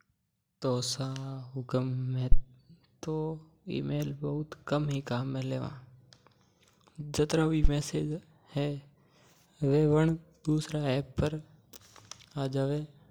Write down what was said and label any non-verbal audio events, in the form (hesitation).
वो भी एक दूजे ने देखता देखता। तो सा हुकम (hesitation) मे तो इमेल बहुत कम ही काम लेवा।